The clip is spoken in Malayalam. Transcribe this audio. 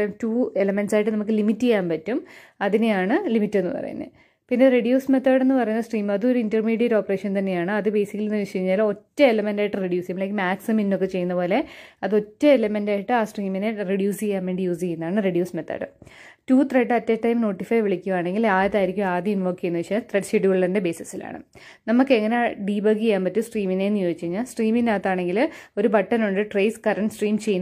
ടു എലമെൻസ് ആയിട്ട് നമുക്ക് ലിമിറ്റ് ചെയ്യാൻ പറ്റും അതിനെയാണ് ലിമിറ്റ് എന്ന് പറയുന്നത് പിന്നെ റെഡ്യൂസ് മെത്തേഡ് എന്ന് പറയുന്ന സ്ട്രീം അതും ഒരു ഇൻ്റർമീഡിയറ്റ് ഓപ്പറേഷൻ തന്നെയാണ് അത് ബേസിക്കലി എന്ന് വെച്ച് കഴിഞ്ഞാൽ ഒറ്റ ആയിട്ട് റെഡ്യൂസ് ചെയ്യും ലൈക്ക് മാക്സ് ഒക്കെ ചെയ്യുന്ന പോലെ അത് ഒറ്റ ആയിട്ട് ആ സ്ട്രീമിനെ റെഡ്യൂസ് ചെയ്യാൻ വേണ്ടി യൂസ് ചെയ്യുന്നതാണ് reduce method two thread at a time notify വിളിക്കുകയാണെങ്കിൽ ആദ്യമായിരിക്കും ആദ്യം ഇൻവോക്ക് ചെയ്യുന്നത് വെച്ചാൽ ത്രെഡ് ഷെഡ്യൂളിൻ്റെ ബേസിസിലാണ് നമുക്ക് എങ്ങനെ ഡീബഗ് ചെയ്യാൻ പറ്റും സ്ട്രീമിനെ എന്ന് ചോദിച്ചു കഴിഞ്ഞാൽ സ്ട്രീമിനകത്താണെങ്കിൽ ഒരു ബട്ടണുണ്ട് ട്രേസ് കറണ്ട് സ്ട്രീം ചെയ്യുന്നത്